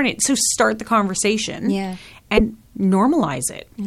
So start the conversation. Yeah. And normalize it.